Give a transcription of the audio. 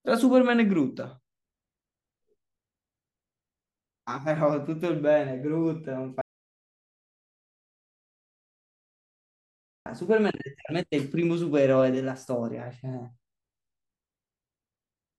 Tra Superman e Groot. Ah, però tutto il bene, Groot, non fa Cioè, Superman è letteralmente il primo supereroe della storia. Cioè.